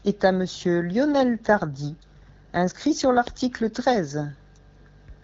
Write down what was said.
est à Monsieur Lionel Tardy, inscrit sur l’article treize.